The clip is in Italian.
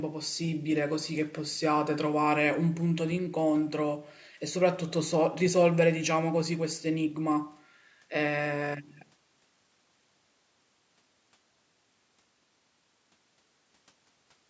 possibile, così che possiate trovare un punto di incontro e soprattutto so- risolvere, diciamo così, questo enigma. Eh,